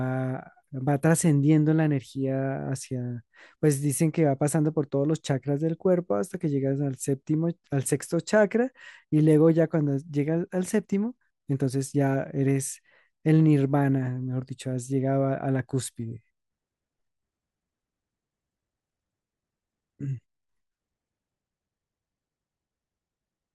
va, va trascendiendo la energía hacia, pues dicen que va pasando por todos los chakras del cuerpo hasta que llegas al séptimo, al sexto chakra, y luego ya cuando llegas al séptimo, entonces ya eres el nirvana, mejor dicho, has llegado a, a la cúspide.